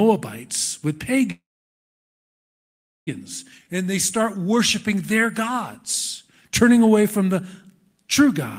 Moabites, with pagans, and they start worshiping their gods, turning away from the true God.